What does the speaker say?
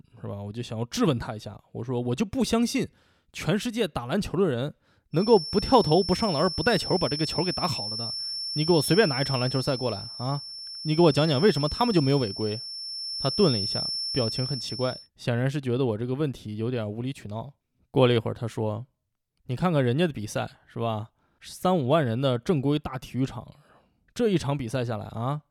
是吧？我就想要质问他一下，我说我就不相信全世界打篮球的人能够不跳投、不上篮、不带球把这个球给打好了的。你给我随便拿一场篮球赛过来啊！你给我讲讲为什么他们就没有违规？他顿了一下，表情很奇怪，显然是觉得我这个问题有点无理取闹。过了一会儿，他说：“你看看人家的比赛，是吧？”三五万人的正规大体育场，这一场比赛下来啊，